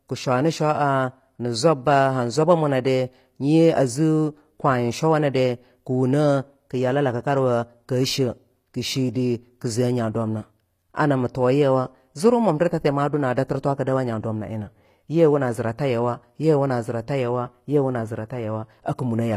kii shwani-shwa'a ni zwabba han zwabba muna di yii a a zii kwayin shwakana kii wunne kiyala lakakarwa kaa heh, kii shehdi kii ze ngadwamifi ana matuwayiwa zirwu mwamdita ti ma duhna datir twa kii dawa nya dwamna eingna yeing wa na zira tayiwa yeingwa na ziratayiwa yeingwa na zira tayiwa arki munne